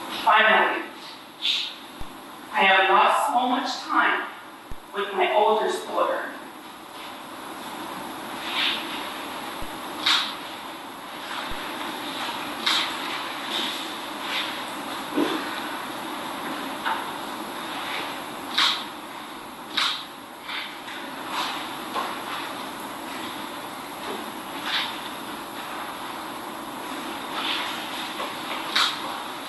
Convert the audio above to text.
I have lost so much time with my oldest daughter.